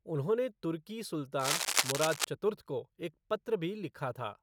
उन्होंने तुर्की सुल्तान, मुराद चतुर्थ को एक पत्र भी लिखा था।